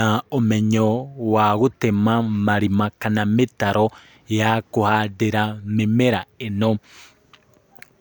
na ũmenyo wa gũtema marima kana mĩtaro ya kũhandĩra mĩmera ĩno,